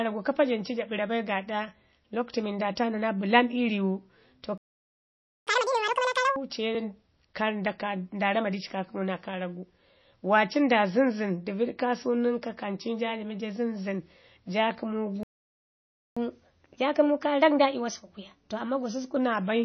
gu kapa janeu ja ɓəra bai gaaɗa lakwtu mi nda taama naa bəlan ii riwu, to ka ramadi nən, warrau kəma naa kaarau ciye nda rama di ci ka kəmu naa kaarak gu. Waaci nda zənzən, kakncin ja aadlame ja zənzən ja kəm gu. Ja kəmu kaarak nda yuwa sukwa kuya, to amman gususku naa bai